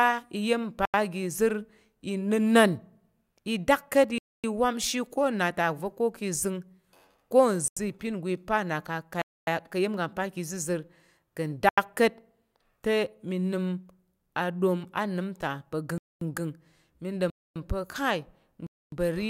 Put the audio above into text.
iya̱m mpa iga ìzər ina̱nna̱n i dak ka̱t i wamshi ko nnà ta va̱ ko ka̱ zəng ka̱ nza̱ ìpin nggo i pan na ka̱ ka̱ ya ka̱ iya̱m ga pa̱ ka̱ izəzər kang adak ka̱t te mi nəm aɗom anəm ta pa̱ gənggəng mi ɗom pa̱ kai bari